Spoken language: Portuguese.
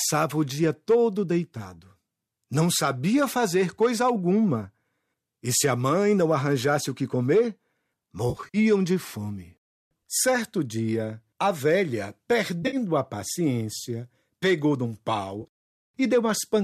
passava o dia todo deitado. Não sabia fazer coisa alguma. E se a mãe não arranjasse o que comer, morriam de fome. Certo dia, a velha, perdendo a paciência, pegou num pau e deu umas